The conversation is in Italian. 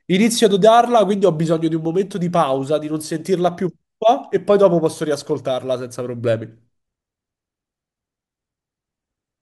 Inizio ad odiarla, quindi ho bisogno di un momento di pausa, di non sentirla più qua, e poi dopo posso riascoltarla senza problemi.